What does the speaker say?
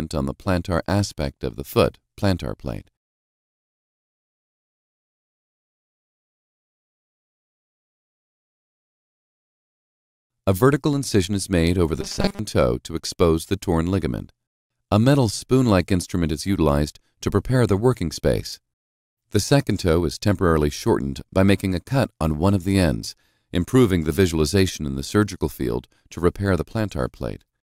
on the plantar aspect of the foot, plantar plate. A vertical incision is made over the second toe to expose the torn ligament. A metal spoon-like instrument is utilized to prepare the working space. The second toe is temporarily shortened by making a cut on one of the ends improving the visualization in the surgical field to repair the plantar plate.